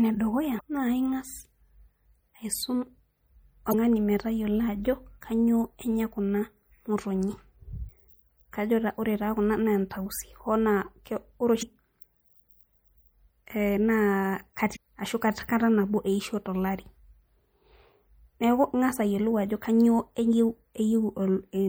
ene dukuya naa ing'as aisum oltung'ani metayiolo ajo, kainyoo enya kuna motonyi. Ajo ore taa kuna na entausi, oo naa ore oshi naa katitin anaa kata nabo eisho tolari. Neaku ing'as ayiolou ajo kainyoo eyou